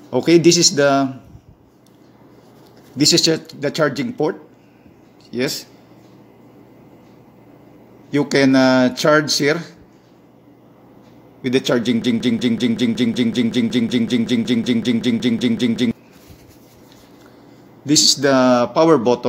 okay this is the this is the charging port yes you can uh, charge here with the charging this is the power button